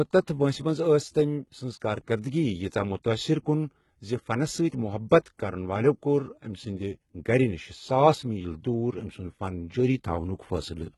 ژُستتھ وٲنسہ منٛز ٲس تٔمۍ سٕنٛزِ کارکردٕگی ییٖژاہ متاثر کُن زِ فنَس سۭتۍ محبَت کرَن والٮ۪و کوٚر أمۍ سٕنٛدِ گَرِ نش ساس میل دوٗر أمۍ سُنٛد فن جٲری تھاونُک فٲصلہٕ۔